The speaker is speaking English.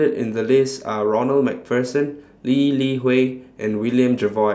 in The list Are Ronald MacPherson Lee Li Hui and William Jervois